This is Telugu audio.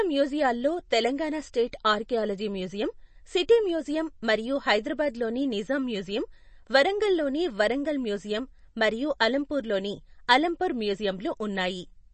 మ్యూజియాల్లో Telangana state archaeology museum, city museum మరియు హైదరాబాద్లోని నిజాం మ్యూజియం, వరంగల్లోని వరంగల్ మ్యూజియం మరియు అలంపూర్లోని అలంపూర్ మ్యూజియమ్లు ఉన్నాయి.